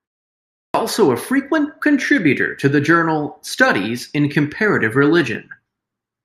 He also a frequent contributor to the journal "Studies in Comparative Religion".